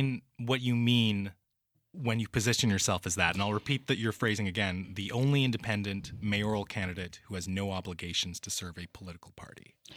what you mean when you position yourself as that? And I'll repeat that your phrasing again the only independent mayoral candidate who has no obligations to serve a political party.